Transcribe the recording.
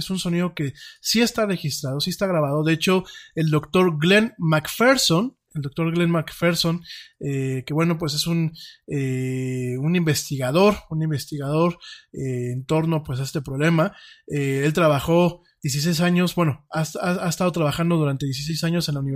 es un sonido que sí está registrado, sí está grabado. De hecho, el doctor Glenn McPherson, el doctor Glenn McPherson, eh, que bueno, pues es un, eh, un investigador, un investigador en torno pues a este problema. él trabajó 16 años, bueno, ha, estado trabajando durante 16 años en la